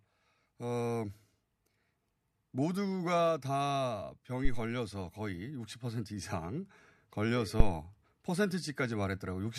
어 모두가 다 병이 걸려서 거의 60% 이상 걸려서 퍼센트지까지 말했더라고.